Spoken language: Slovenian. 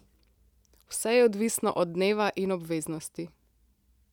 Vse je odvisno od dneva in obveznosti.